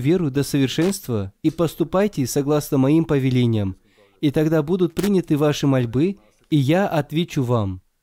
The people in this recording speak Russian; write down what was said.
веру до совершенства и поступайте согласно моим повелениям, и тогда будут приняты ваши мольбы, и я отвечу вам.